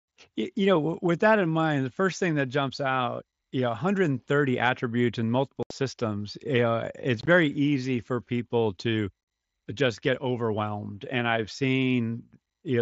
you know, with that in mind, the first thing that jumps out, you know, 130 attributes in multiple systems, you know, it's very easy for people to just get overwhelmed. And I've seen, you know,